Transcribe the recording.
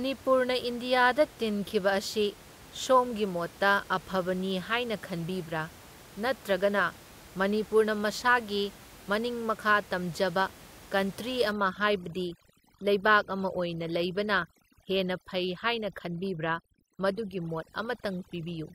ꯃꯅꯤꯄꯨꯔꯅ ꯏꯟꯗ꯭ꯌꯥꯗ ꯇꯤꯟꯈꯤꯕ ꯑꯁꯤ ꯁꯣꯝꯒꯤ ꯃꯣꯠꯇ ꯑꯐꯕꯅꯤ ꯍꯥꯏꯅ ꯈꯟꯕꯤꯕ꯭ꯔꯥ? ꯅꯠꯇ꯭ꯔꯒꯅ ꯃꯅꯤꯄꯨꯔꯅ ꯃꯁꯥꯒꯤ ꯃꯅꯤꯡ ꯃꯈꯥ ꯇꯝꯖꯕ ꯀꯟꯇ꯭ꯔꯤ ꯑꯃ ꯍꯥꯏꯕꯗꯤ ꯂꯩꯕꯥꯛ ꯑꯃ ꯑꯣꯏꯅ ꯂꯩꯕꯅ ꯍꯦꯟꯅ ꯐꯩ ꯍꯥꯏꯅ ꯈꯟꯕꯤꯕ꯭ꯔꯥ? ꯃꯗꯨꯒꯤ ꯃꯣꯠ ꯑꯃꯇꯪ ꯄꯤꯕꯤꯌꯨ꯫